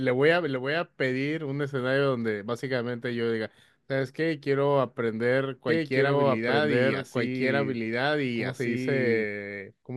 le voy a, le voy a pedir un escenario donde básicamente yo diga, ¿sabes qué? Quiero aprender cualquier habilidad y así, ¿cómo se dice?